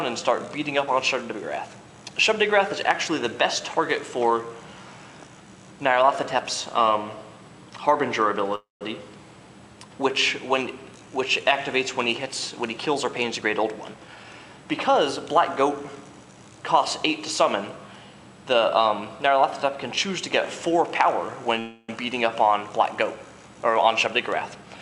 and start beating up on Shub shub Shub-Niggurath is actually the best target for nyarlathotep's um, harbinger ability, which when which activates when he hits when he kills or pains a great old one. Because Black Goat costs eight to summon, the um, Nyarlathotep can choose to get four power when beating up on Black Goat or on Shub-Niggurath.